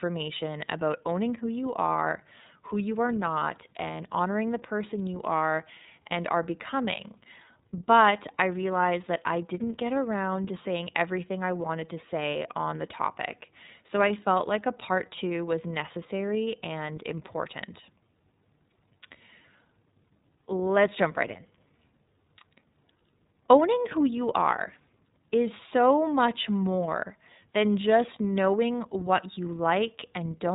information about owning who you are, who you are not, and honoring the person you are and are becoming. But I realized that I didn't get around to saying everything I wanted to say on the topic. So I felt like a part two was necessary and important. Let's jump right in. Owning who you are is so much more then just knowing what you like and don't